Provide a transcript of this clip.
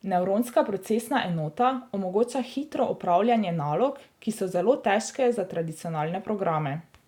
Nevronska procesna enota omogoča hitro opravljanje nalog, ki so zelo težke za tradicionalne programe.